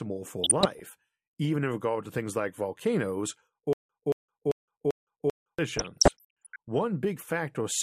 optimal for life, even in regard to things like volcanoes or collisions. One big factor seen